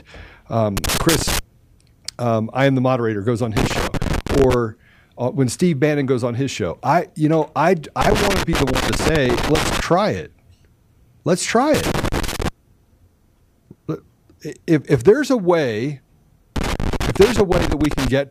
um, Chris, um, I am the moderator, goes on his show, or uh, when Steve Bannon goes on his show. I, you know, I, I want to be the one to say, let's try it. Let's try it if, if there's a way if there's a way that we can get